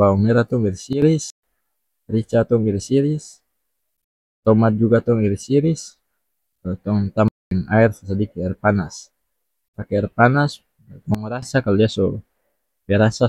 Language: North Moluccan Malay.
bawang merah tong iris iris rica tong iris iris tomat juga tong iris iris baru tong tambah deng aer sasadiki aer panas pake aer panas tong rasa kalu dia so pe rasa